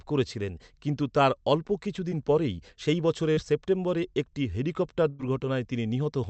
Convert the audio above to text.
করেছিলেন, কিন্তু তার অল্প কিছুদিন পরেই সেই বছরের সেপ্টেম্বরে একটি হেলিকপ্টার দুর্ঘটনায় তিনি নিহত